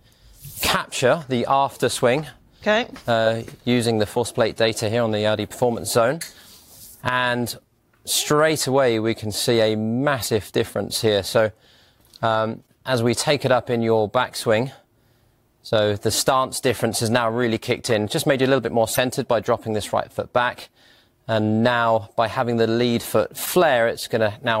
capture, the after swing. Okay. Uh, using the force plate data here on the Audi Performance Zone, and straight away we can see a massive difference here. So um, as we take it up in your backswing. So the stance difference has now really kicked in. Just made you a little bit more centered by dropping this right foot back. And now by having the lead foot flare, it's going to now